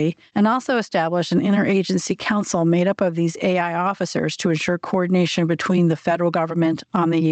and also establish an interagency council made up of these AI officers to ensure coordination between the federal government on the